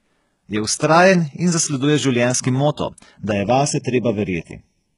Je vztrajen in zasleduje življenjski moto, da je vase treba verjeti.